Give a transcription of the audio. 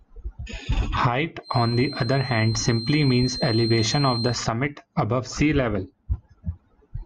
"Height" on the other hand simply means elevation of the summit above sea level.